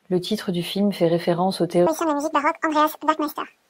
Le titre du film fait référence au théoricien de la musique baroque Andreas Werckmeister.